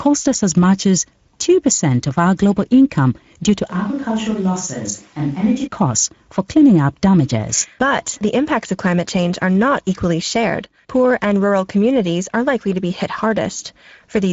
cost us as much as 2% of our global income due to agricultural losses and energy costs for cleaning up damages. But the impacts of climate change are not equally shared. Poor and rural communities are likely to be hit hardest. For these